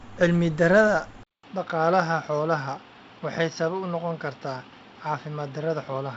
Cilmi daradha daqaalaha xolaha waxaay sabab unoqon kartaa caafimaad darada xolaha.